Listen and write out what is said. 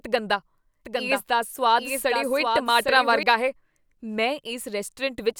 ਗੰਦਾ! ਇਸ ਦਾ ਸੁਆਦ ਸੜੇ ਹੋਏ ਟਮਾਟਰਾਂ ਵਰਗਾ ਹੈ, ਮੈਂ ਇਸ ਰੈਸਟੋਰੈਂਟ ਵਿੱਚ